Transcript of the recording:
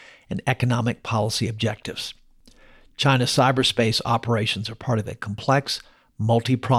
and economic policy objectives. China's cyberspace operations are part of a complex, multi pronged